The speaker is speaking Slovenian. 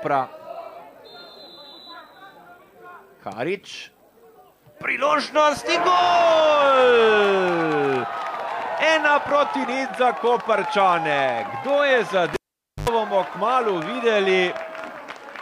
Kopra, Karič. Priložnost in gol! Ena proti nič za Koparčane. Kdo je zadev, bomo kmalo videli.